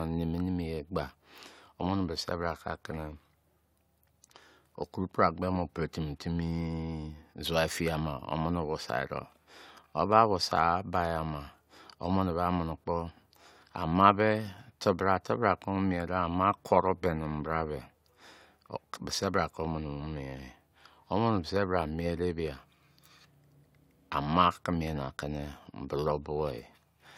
nimi nimi ye gba. Womini bisi bra ki aki ni okuruperagbe mọ peretimi timi zua efiye ama womini wasai dọ. Wo ba wasaigha bai ama. Ama be tibra tibra ki wo mọ mien da ke ama kọrẹ bẹnị mọ bra bẹ. Bisi bra ki womini mo mien yi. Womini bisi bra mien de bia, amaa ki mien bulou bo yi.